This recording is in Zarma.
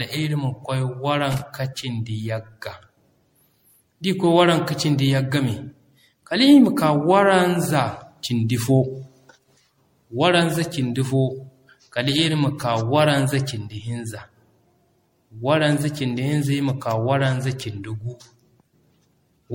ir ma kwaay waranka cindi yagga. Dir kwaay waranka cindi yagga me, kala ir ma ka waranza cindi fo, waranza cindi fo, kala ir ma k'a waranza cindi hinza, waranza cindi hinza ir ma ka waranza cindi gu,